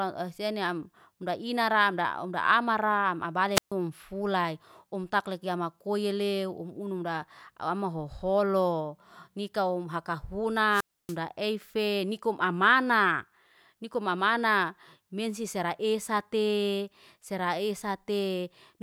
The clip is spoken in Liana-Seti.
ora seni am amda inara amda amara amabale nyumfulay. Umtak lekya ma koyele um un nda amaho holo. Nikaum haka funa efe nikom amanaa. Nikom amana menseray esate, seray esate